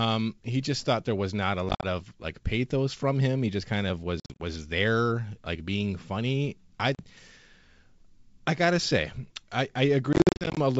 Um, he just thought there was not a lot of like pathos from him. He just kind of was was there like being funny. I I gotta say, I, I agree with him a